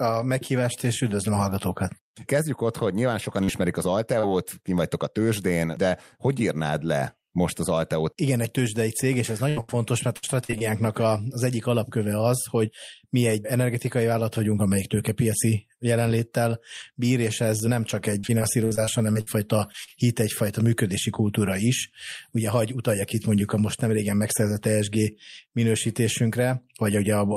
a meghívást, és üdvözlöm a hallgatókat. Kezdjük ott, hogy nyilván sokan ismerik az Alteót, ti vagytok a tőzsdén, de hogy írnád le most az Alteót. Igen, egy tőzsdei cég, és ez nagyon fontos, mert a stratégiánknak a, az egyik alapköve az, hogy mi egy energetikai vállalat vagyunk, amelyik tőkepiaci jelenléttel bír, és ez nem csak egy finanszírozás, hanem egyfajta hit, egyfajta működési kultúra is. Ugye, hagy utaljak itt mondjuk a most nem régen megszerzett ESG minősítésünkre, vagy ugye akár